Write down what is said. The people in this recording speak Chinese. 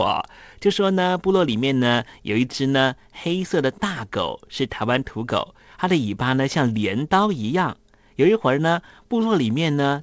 过，就说呢，部落里面呢有一只呢黑色的大狗，是台湾土狗，它的尾巴呢像镰刀一样。有一会儿呢，部落里面呢